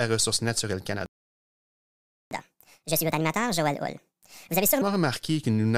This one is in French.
à Ressources naturelles Canada. Je suis votre animateur, Joël Hull. Vous avez sûrement remarqué que nous